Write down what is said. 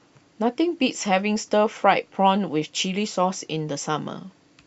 nothing beats having Stir Fried Prawn with Chili Sauce in the summer